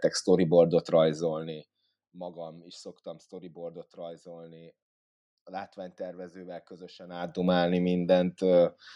storyboardot rajzolni, magam is szoktam storyboardot rajzolni, a látványtervezővel közösen átdumálni mindent,